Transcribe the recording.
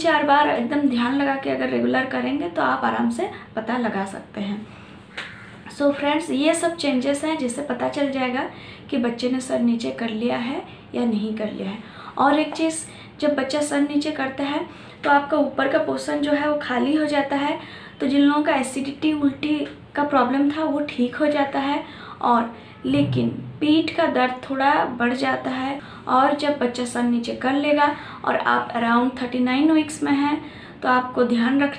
चार बार एकदम ध्यान लगा के अगर रेगुलर करेंगे तो आप आराम से पता लगा सकते हैं सो so फ्रेंड्स ये सब चेंजेस हैं जिससे पता चल जाएगा कि बच्चे ने सर नीचे कर लिया है या नहीं कर लिया है और एक चीज़ जब बच्चा सर नीचे करता है तो आपका ऊपर का पोषण जो है वो खाली हो जाता है तो जिन लोगों का एसिडिटी उल्टी का प्रॉब्लम था वो ठीक हो जाता है और लेकिन पीठ का दर्द थोड़ा बढ़ जाता है और जब बच्चा सर नीचे कर लेगा और आप अराउंड थर्टी नाइन वीक्स में हैं तो आपको ध्यान रखना